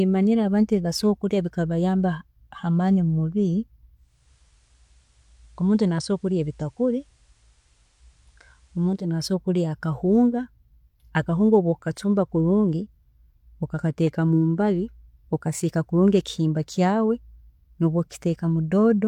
manyire abantu ebi basobola kurya bikabayamba kubaha amaani mumubiri, omuntu asobola kurya ebitakuri, omuntu asobola kurya akahunga, akahunga obu okukacumba kulungi, okakateeka mumbabi, okasiika kulungi ekihimba kyaawe, nobu okukiteekamu doodo,